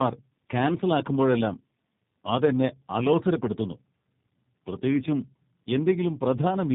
cancel ആക്കുമ്പോഴെല്ലാം അത് എന്നെ അലോസരപ്പെടുത്തുന്നു, പ്രത്യേകിച്ചും എന്തെങ്കിലും പ്രധാന